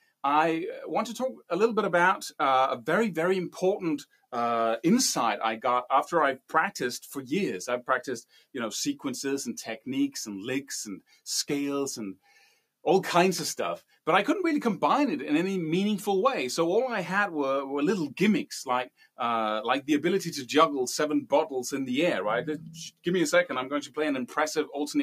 I uh, want to talk a little bit about uh, a very, very important uh, insight I got after I've practiced for years. I've practiced, you know, sequences and techniques and licks and scales and all kinds of stuff. But I couldn't really combine it in any meaningful way. So all I had were, were little gimmicks, like uh, like the ability to juggle seven bottles in the air. Right? give me a second. I'm going to play an impressive alternate